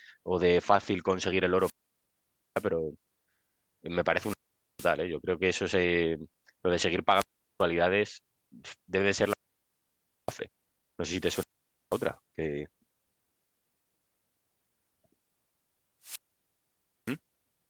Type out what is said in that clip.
o de fácil conseguir el pero me parece ¿eh? Yo creo que eso se, lo de seguir pagando mensualidades pf, debe de ser hace. No sé Que,